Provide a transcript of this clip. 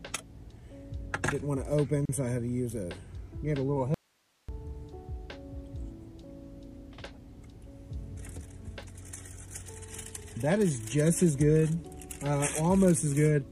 Didn't want to open, so I had to use a, get a little help. That is just as good, uh, almost as good,